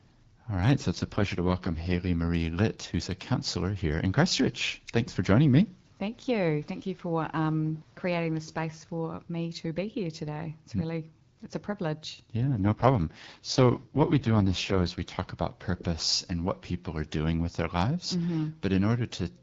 All right, so it's a pleasure to welcome Haley Marie Litt, who's a counselor here in Christchurch. Thanks for joining me. Thank you. Thank you for um, creating the space for me to be here today. It's mm. really. It's a privilege. Yeah, no problem. So, what we do on this show is we talk about purpose and what people are doing with their lives. Mm-hmm. But in order to,